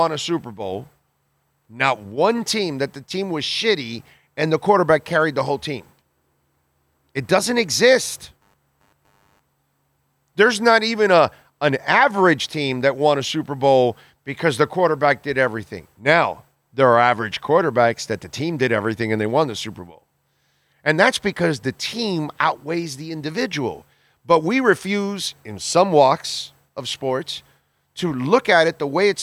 won a Super Bowl, not one team that the team was shitty and the quarterback carried the whole team. It doesn't exist. There's not even a an average team that won a Super Bowl because the quarterback did everything. Now, there are average quarterbacks that the team did everything and they won the Super Bowl. And that's because the team outweighs the individual. But we refuse, in some walks of sports, to look at it the way it's